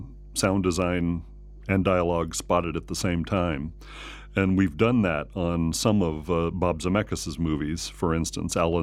sound design and dialogue spotted at the same time and we've done that on some of uh, Bob Zemeckis' movies, for instance. Alan